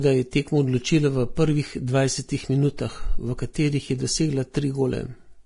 je tekmo odločila v prvih dvajsetih minutah, v katerih je dosegla tri gole.